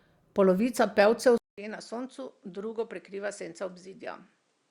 Polovica pevcev stoji na soncu, drugo prekriva senca obzidja.